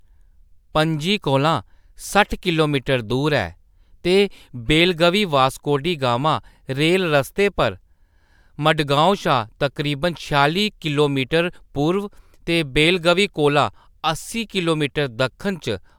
पणजी कोला ,सट्ठ किलोमीटर दूर ऐ ते बेलगवी वास्को डी गामा रेल रस्ते पर मडगाँव शा तकरीबन छेआली किलोमीटर पूर्व ते बेलगवी कोला अस्सी किलोमीटर दक्खन च